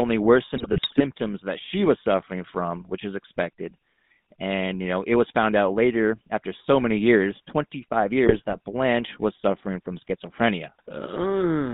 only worsened the symptoms that she was suffering from, which is expected. And, you know, it was found out later, after so many years 25 years that Blanche was suffering from schizophrenia. Uh,